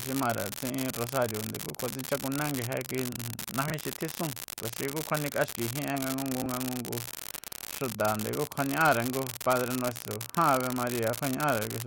xi mare tsi'in rosario tu kjuatsichakune nguije najmixi tjisúun tuxi ku kjuanik'axki jin'e ngu nga ngungu xutande ku kjua ña'are ngu padre nuestro jan abemariya kjua ña'are kui